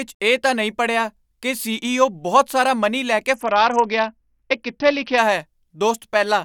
ਵਿੱਚ ਇਹ ਤਾਂ ਨਹੀਂ ਪੜ੍ਹਿਆ ਕੀ ਸੀ.ਈ.ਓ. ਬਹੁਤ ਸਾਰਾ ਮਨੀ ਲੈ ਕੇ ਫਰਾਰ ਹੋ ਗਿਆ ਇਹ ਕਿੱਥੇ ਲਿਖਿਆ ਹੈ? ਦੋਸਤ ਪਹਿਲਾ